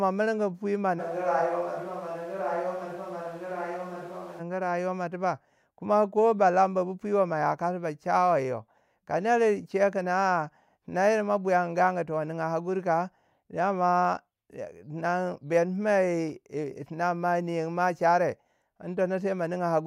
mirningu pwi ma ningu rayuwa mo tiba mo ningu rayuwa mo tiba mo ningu rayuwa mo tiba mo ningu rayuwa mo tiba ko balanba bu pwi wa ma ya kasi ma shawa iyo. ka ner chewai kun a- a ma buyamin yangu tih. ninga hakuri kau dama din tono sai ma ninga